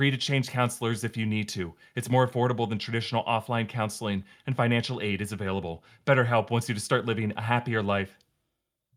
free to change counselors if you need to. It's more affordable than traditional offline counseling, and financial aid is available. BetterHelp wants you to start living a happier life